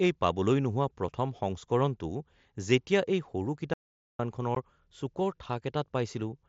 এই পাবলৈ নোহোৱা প্ৰথম সংস্কৰণটো যেতিয়া এই সৰু কিতাপৰ দোকানখনৰ চুকৰ থাক এটাত পাইছিলোঁ,